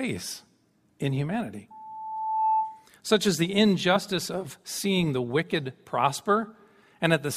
face in humanity such as the injustice of seeing the wicked prosper and at the